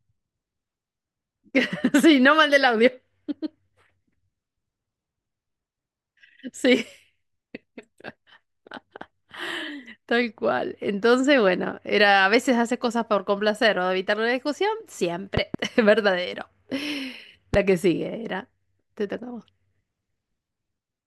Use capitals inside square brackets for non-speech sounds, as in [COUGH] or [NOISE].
[LAUGHS] sí, no mandé el audio. Sí. Tal cual. Entonces, bueno, era a veces hace cosas por complacer o evitar una discusión, siempre [LAUGHS] verdadero. La que sigue era, te toca a vos.